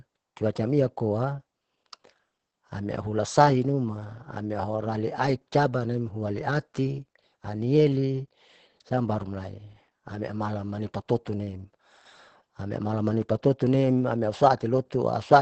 cuaca iam koa ami auhula saile amiahorale aicaban nem hulale ati nieli siam baru ula ameamalan, manipa totun nem amiamala manipa totunnem amiasauti lotu asauti